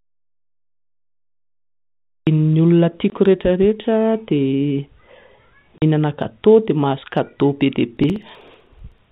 Didinin'ny olona tiako rehetrarehetra dia mihinana gâteau dia mahazo cadeau be dia be